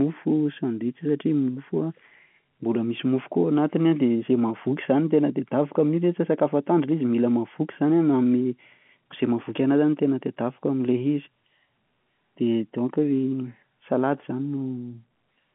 mofo sandwich satria mofo a mbola misy mofo koa anatiny a de zay mahavoky zany no tena tadiaviko amin'io le izy sakafo atoandro le izy mila mahavoky zany a manome zay mahavoky anahy zany tena tadiaviko am'le izy de donc ry salady zany no,